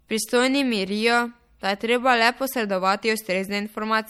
Pristojni mirijo, da je treba le posredovati ustrezne informacije.